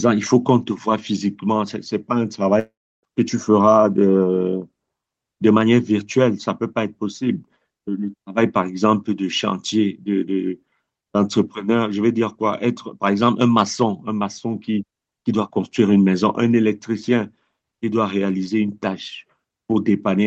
il faut qu'on te voit physiquement. C'est n'est pas un travail que tu feras de, de manière virtuelle. Ça peut pas être possible. Le le travail, par exemple, de chantier, de, de- d'entrepreneur, je vais dire quoi? Être, par exemple, un maçon, un maçon qui, qui doit construire une maison, un électricien qui doit réaliser une tâche pour dépanner